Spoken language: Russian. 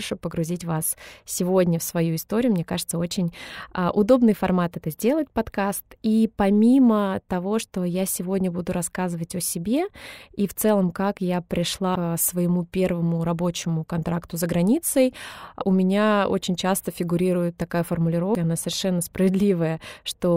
погрузить вас сегодня в свою историю. Мне кажется, очень а, удобный формат это сделать, подкаст. И помимо того, что я сегодня буду рассказывать о себе и в целом, как я пришла к своему первому рабочему контракту за границей, у меня очень часто фигурирует такая формулировка, и она совершенно справедливая, что